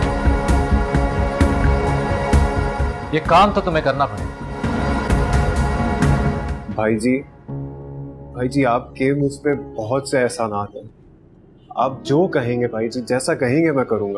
ये काम तो तुम्हें करना पड़ेगा भाई जी भाई जी आपके मुझ पर बहुत से एहसानात हैं आप जो कहेंगे भाई जी जैसा कहेंगे मैं करूंगा